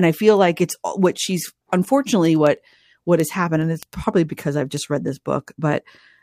I feel like it's what she's unfortunately what what has happened, and it's probably because I've just read this book, but